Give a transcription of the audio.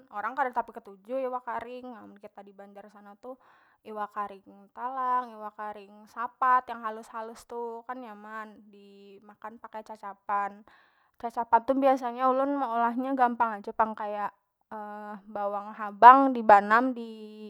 orang kada tapi ketuju iwak karing amun kita di banjar sana tu iwak karing talang, iwak karing sapat yang halus- halus tu kan nyaman dimakan pakai cacapan, cacapan tu biasanya ulun meolah nya gampang aja pang kaya bawang habang dibanam